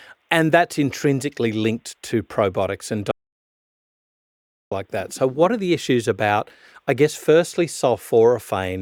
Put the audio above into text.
and that's intrinsically linked to probiotics and like that. So, what are the issues about, I guess, firstly, sulforaphane